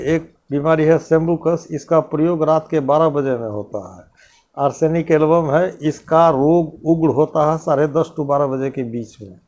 एक बीमारी है सेम्बुकस इसका प्रयोग रात के बारह बजे में होता है आर्सेनिक एल्बम है इसका रोग उग्र होता है साढ़े दस टू बारह बजे के बीच में